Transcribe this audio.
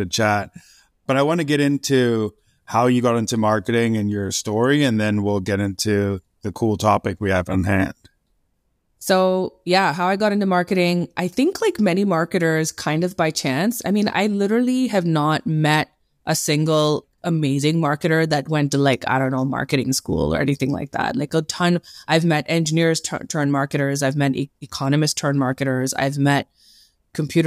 to chat. But I want to get into how you got into marketing and your story, and then we'll get into the cool topic we have on hand. So, yeah, how I got into marketing, I think like many marketers, kind of by chance. I mean, I literally have not met a single amazing marketer that went to like i don't know marketing school or anything like that like a ton i've met engineers turned turn marketers i've met e- economists turn marketers i've met computer